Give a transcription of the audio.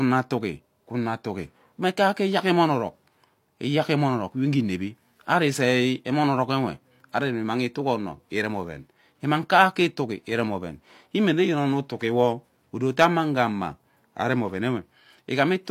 kwuna atigi kwune atigi mme kaeke eyak emon nok eyak eman orok we ngee inevi ari izei emono orok ekwe ari immang itigi ono irem oven immang itigi ono irem oven immang kaeke itigi irem oven imene yene ono itigi odo ete amma nagama arem ovenewe igham itigi